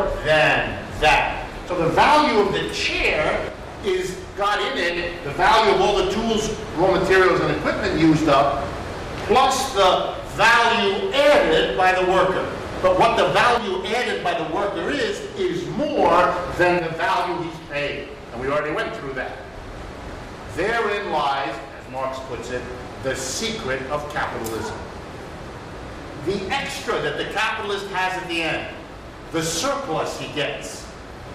than that. So the value of the chair is got in it the value of all the tools, raw materials, and equipment used up, plus the value added by the worker. But what the value added by the worker is, is more than the value he's paid. And we already went through that. Therein lies, as Marx puts it, the secret of capitalism. The extra that the capitalist has at the end, the surplus he gets,